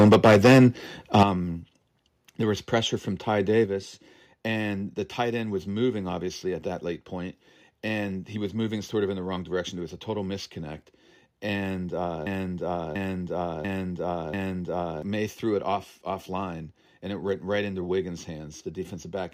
him, but by then um, there was pressure from Ty Davis, and the tight end was moving obviously at that late point and he was moving sort of in the wrong direction. There was a total misconnect, and uh, Maye threw it off offline, and it went right into Wiggins' hands. The defensive back